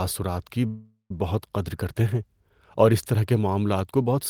تاثرات کی بہت قدر کرتے ہیں اور اس طرح کے معاملات کو بہت